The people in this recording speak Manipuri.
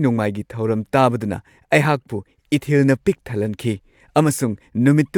ꯏꯁꯩ-ꯅꯣꯡꯃꯥꯏꯒꯤ ꯊꯧꯔꯝ ꯇꯥꯕꯗꯨꯅ ꯑꯩꯍꯥꯛꯄꯨ ꯏꯊꯤꯜꯅ ꯄꯤꯛ ꯊꯜꯍꯟꯈꯤ ꯑꯃꯁꯨꯡ ꯅꯨꯃꯤꯠꯇꯨꯃ